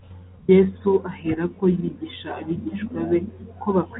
yesu aherako yigisha abigishwa be ko